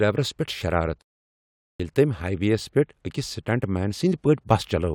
ڈرایورس پٮ۪ٹھ شرارتھ ییٚلہ تٔمۍ ہاے ویٚیس پٮ۪ٹھ أکس سٹنٛٹ مین سٕنٛدۍ پٲٹھۍ بس چلٲو